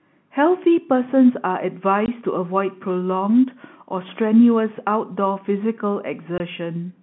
healthy persons are advised to avoid prolonged or strenuous outdoor physical exertion